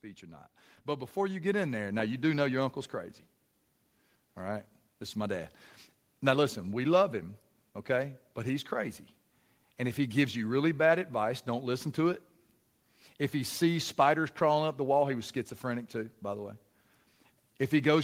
speech or not. But before you get in there, now you do know your uncle's crazy. All right? This is my dad. Now, listen, we love him, okay? But he's crazy. And if he gives you really bad advice, don't listen to it. If he sees spiders crawling up the wall, he was schizophrenic too, by the way. If he goes